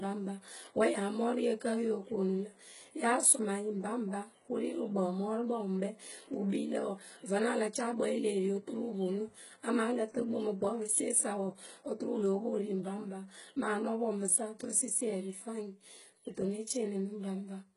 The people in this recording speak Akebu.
ŋpaŋpa. Wǝ́ ŋyǝ amɔrʊye kǝ́ wǝ́ yóo koonu lǝ? yáa csʊmayǝ ŋpaŋpa wǝ ri rǝ wkpǝǝm orʊkpǝ wǝ ŋkpɛ wǝ kpii lǝ wǝ Ǝ Fǝnɨ a la caa kpǝ wǝ́ e leh ri oturu wǝ ponu amaa ǝ lǝ tɨɨ kpǝ mɨ gbɔpeseyǝ sa wǝǝ oturu wǝ lóo poŋ e ri ŋpaŋpa mɨ anɔpɔŋpǝ sa oturu sisiɛrɩ fwaiŋ. Kɨto ŋ́ ne ceeni nɨ ŋpaŋpa.